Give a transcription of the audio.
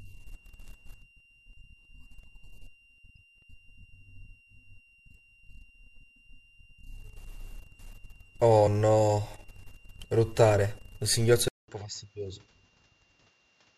Oh no, rottare. Il singhiozzo è troppo fastidioso.